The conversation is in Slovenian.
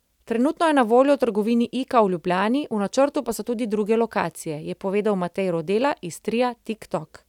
Trenutno je na voljo v trgovini Ika v Ljubljani, v načrtu pa so tudi druge lokacije, je povedal Matej Rodela iz tria Tok Tok.